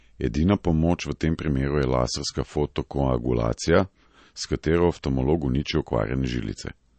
Edina pomoč v tem primeru je laserska fotokoagulacija, s katero oftalmolog uniči okvarjene žilice.